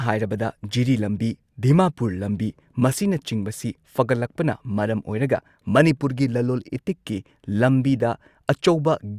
ꯍꯥꯏꯔꯕꯗ ꯖꯤꯔꯤ ꯂꯝꯕꯤ ꯗꯤꯃꯥꯄꯨꯔ ꯂꯝꯕꯤ ꯃꯁꯤꯅꯆꯤꯡꯕꯁꯤ ꯐꯒꯠꯂꯛꯄꯅ ꯃꯔꯝ ꯑꯣꯏꯔꯒ ꯃꯅꯤꯄꯨꯔꯒꯤ ꯂꯂꯣꯜ ꯏꯇꯤꯛꯀꯤ ꯂꯝꯕꯤꯗ ꯑꯆꯧꯕ